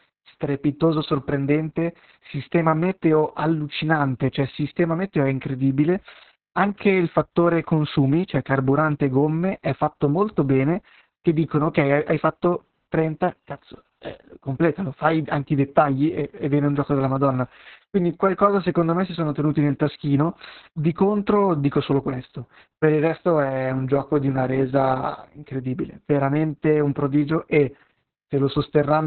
strepitoso, sorprendente, sistema meteo allucinante, cioè sistema meteo è incredibile. Anche il fattore consumi, cioè carburante e gomme, è fatto molto bene, che dicono ok, hai, fatto 30, cazzo, eh, completalo, fai anche i dettagli e, e, viene un gioco della Madonna. Quindi qualcosa secondo me si sono tenuti nel taschino. Di contro dico solo questo. Per il resto è un gioco di una resa incredibile, veramente un prodigio e se lo sosterranno